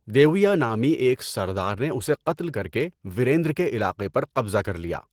دیویا نامی ایک سردار نے اسے قتل کر کے وریندر کے علاقے پر قبضہ کر لیا۔